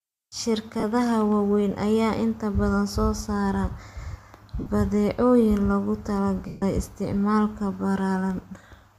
Shirkadaha waaweyn ayaa inta badan soo saara badeecooyin loogu talagalay isticmaalka ballaaran.